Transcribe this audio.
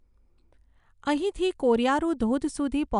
અહીંથી કોરિયારુ ધોધ સુધી